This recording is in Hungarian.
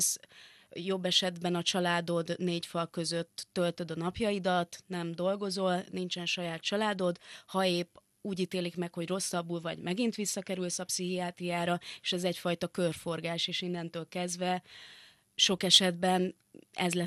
jobb esetben életben a családod négy fal között töltöd a napjaidat, nem dolgozol, nincsen saját családod, ha épp úgy ítélik meg, hogy rosszabbul vagy, megint visszakerülsz a pszichiátriára, és ez egyfajta körforgás, és innentől kezdve sok esetben ez lesz